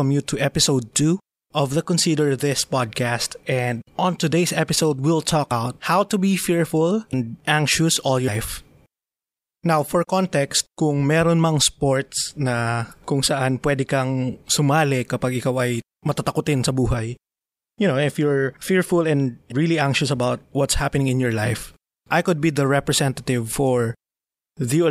you to episode 2 of the Consider This podcast. And on today's episode, we'll talk about how to be fearful and anxious all your life. Now, for context, kung meron mang sports na kung saan pwede kang sumali kapag ikaw ay matatakutin sa buhay, you know, if you're fearful and, really anxious about what's happening in your life, I could be the representative for the